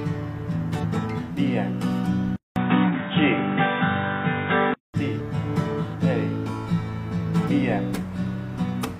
beer. PM